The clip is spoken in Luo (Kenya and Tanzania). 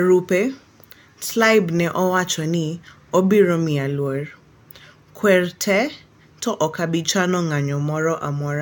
barupe , Tlaib ne owacho ni obieo miyo luor " kwer te to okobi chano ng'ayo moro amora